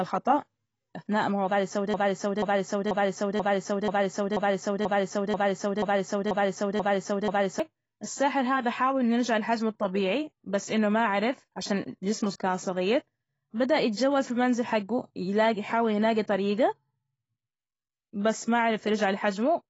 الخطأ أثناء ما هو جاعد يسوي الساحر هذا، حاول إنه يرجع للحجم الطبيعي، بس إنه ما عرف عشان جسمه كان صغير، بدء يتجول في المنزل حجه، يلاقي- يحاول يلاقي طريقة، بس ما عرف يرجع لحجمه